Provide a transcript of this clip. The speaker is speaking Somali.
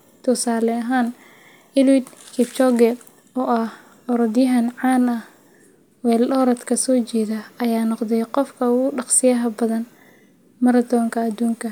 Tusaale ahaan, Eliud Kipchoge, oo ah orodyahan caan ah oo Eldoret ka soo jeeda, ayaa noqday qofka ugu dhaqsiyaha badan maratoonka adduunka.